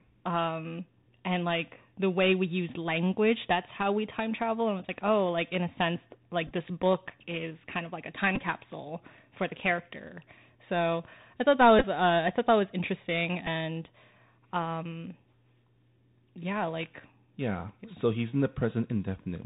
Um and like the way we use language that's how we time travel and it's like oh like in a sense like this book is kind of like a time capsule for the character so i thought that was uh, i thought that was interesting and um yeah like yeah so he's in the present indefinite